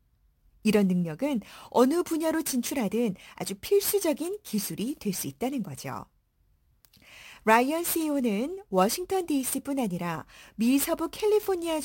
이런 능력은 어느 분야로 진출하든 아주 필수적인 기술이 될 수 있다는 거죠. 라이언 CEO는 워싱턴 DC뿐 아니라 미 서부 캘리포니아주